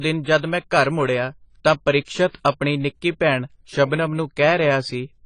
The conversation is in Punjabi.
ਦਿਨ ਜਦ ਮੈਂ ਘਰ ਮੁੜਿਆ, ਤਾਂ ਪਰੀਖਸ਼ਤ ਆਪਣੀ ਨਿੱਕੀ ਭੈਣ ਸ਼ਬਨਮ ਨੂੰ ਕਹਿ ਰਿਹਾ ਸੀ:.